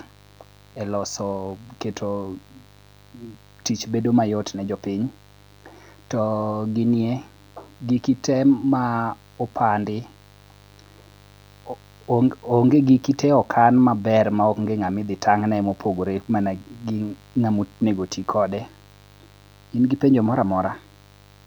e keto tich bedo mayot ne jopiny, to gini e ,giki te ma opandi, onge, giki te okan maber maonge ng'ama idhi tang'ne mopogore mana gi ng'ama onego oti kode. In gi penjo mora kora.